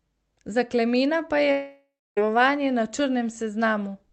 Za Klemena pa je prešuštvovanje na črnem seznamu.